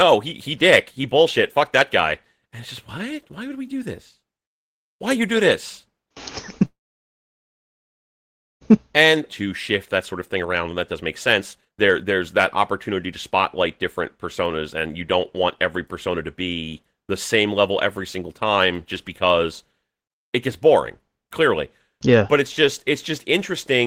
no, he he dick, he bullshit, fuck that guy. And it's just why why would we do this? Why you do this? and to shift that sort of thing around, and that does make sense there there's that opportunity to spotlight different personas and you don't want every persona to be the same level every single time just because it gets boring clearly yeah but it's just it's just interesting